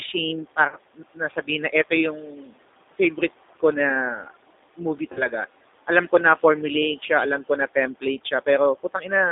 ashamed para nasabihin na ito yung favorite ko na movie talaga. Alam ko na formulaic siya, alam ko na template siya, pero putang ina,